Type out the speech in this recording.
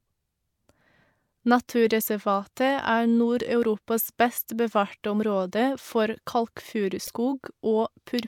Naturreservatet er Nord-Europas best bevarte område for kalkfuruskog og